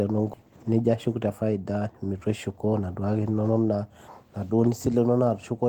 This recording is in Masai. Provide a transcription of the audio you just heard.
isilenuo nijo ashuk te faida etu ishuku naduo inonok, naduo nisilenuo naatushukote